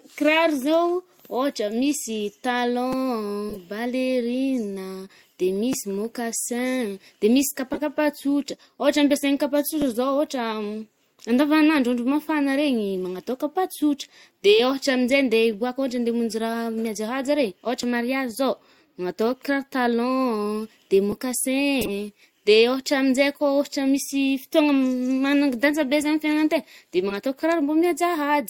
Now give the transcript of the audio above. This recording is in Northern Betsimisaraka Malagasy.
kapa-kiraro zaoo, ôhatra misy i talons, ballerines a. De misy mocassins, de misy kapakapà tsotra. Ohatra ampiasaigny kapa tsotra zao ôhatra andavanandro, andro mafagna regny i, magnatô kapa tsotra. De ôhatra aminje nde hiboàka, ôhatra nde hamônjy raha mihajahaja rey, ôhatra mariazy zao, manatô kiraro talons, de mocassins, de ôhatra aminje kô ôhatra misy fotoana fotoàna magnang-danja be zagny amy fiainan-tegna, de manatô kiraro mbô miajahajà,